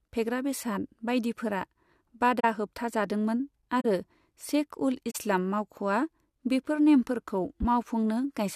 फेग्रा बेसाद बायदिफोरा बादा होबथाजादोंमोन आरो शेख उल इस्लाम मावख'आ बेफोर नेमफोरखौ मावफुंनो